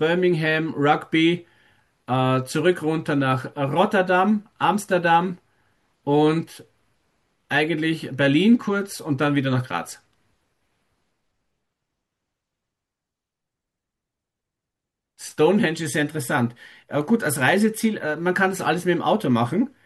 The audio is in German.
Birmingham, Rugby, äh, zurück runter nach Rotterdam, Amsterdam, und eigentlich Berlin kurz und dann wieder nach Graz. Stonehenge ist sehr interessant. Äh, gut, als Reiseziel, äh, man kann das alles mit dem Auto machen.